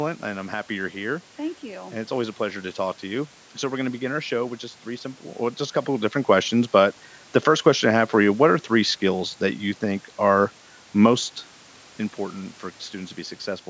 and I'm happy you're here. Thank you. And it's always a pleasure to talk to you. So we're going to begin our show with just three simple, well, just a couple of different questions. But the first question I have for you: What are three skills that you think are most important for students to be successful